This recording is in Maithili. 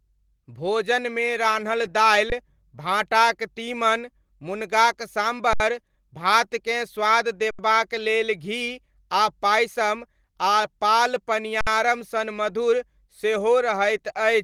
भोजनमे रान्हल दालि, भाँटाक तीमन, मुनगाक साम्बर, भातकेँ स्वाद देबाक लेल घी आ पायसम आ पाल पनियारम सन मधुर सेहो रहैत अछि।